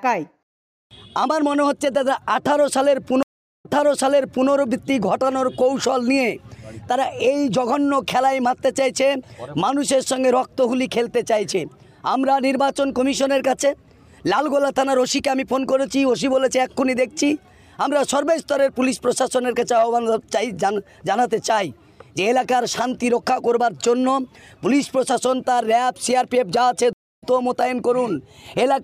এলাকায় আমার মনে হচ্ছে দাদা আঠারো সালের পুনরাবৃত্তি ঘটানোর কৌশল নিয়ে তারা এই জঘন্য খেলায় মারতে চাইছে মানুষের সঙ্গে রক্তহুলি খেলতে চাইছে আমরা নির্বাচন কমিশনের কাছে লালগোলা থানার ওসিকে আমি ফোন করেছি ওসি বলেছে এক্ষুনি দেখছি আমরা সর্বস্তরের পুলিশ প্রশাসনের কাছে আহ্বান চাই জানাতে চাই যে এলাকার শান্তি রক্ষা করবার জন্য পুলিশ প্রশাসন তার র্যাব সিআরপিএফ যা আছে দ্রুত মোতায়েন করুন